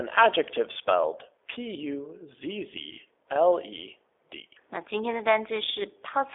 an adjective spelled P U Z Z L E D。那今天的单字是 puzzled。